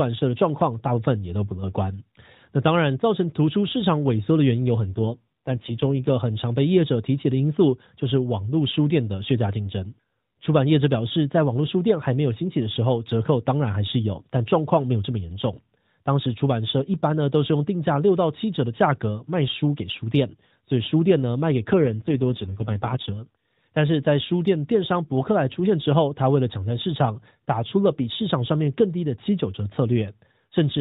版社的状况大部分也都不乐观。那当然，造成图书市场萎缩的原因有很多，但其中一个很常被业者提起的因素就是网络书店的血价竞争。出版业者表示，在网络书店还没有兴起的时候，折扣当然还是有，但状况没有这么严重。当时出版社一般呢都是用定价六到七折的价格卖书给书店，所以书店呢卖给客人最多只能够卖八折。但是在书店电商博客来出现之后，他为了抢占市场，打出了比市场上面更低的七九折策略，甚至